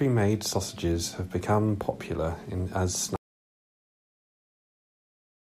factory-made, sausages have become popular as snacks